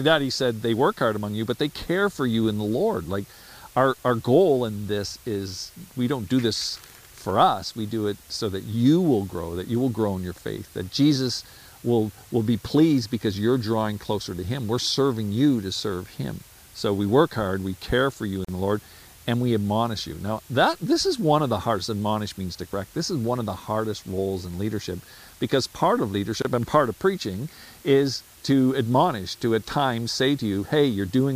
that, he said they work hard among you, but they care for you in the Lord. Like our, our goal in this is we don't do this for us, we do it so that you will grow, that you will grow in your faith, that Jesus will, will be pleased because you're drawing closer to Him. We're serving you to serve Him. So we work hard, we care for you in the Lord, and we admonish you. Now, that this is one of the hardest, admonish means to correct. This is one of the hardest roles in leadership because part of leadership and part of preaching is to admonish, to at times say to you, hey, you're doing